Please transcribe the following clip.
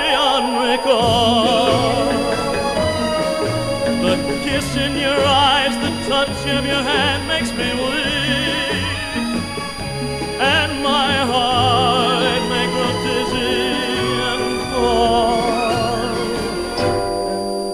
beyond recall. The kiss in your eyes eyes, the touch of your hand makes me weak.